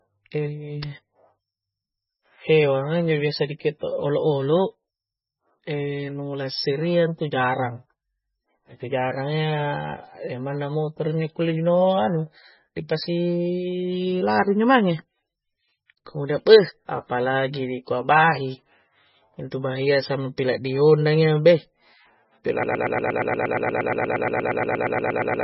e' iyo injo' biasa di kio' to olo-olo' e' nulassiria' intu' jarang' intu' jarang' ya manna mutoro' nyi' kulle' nu' anu, di pasi' lari' injo' mange' kemudian beh' apalagi ri' kua' bahi', intu bahi' ya sami'pala' di ondangi' ya beh' asu'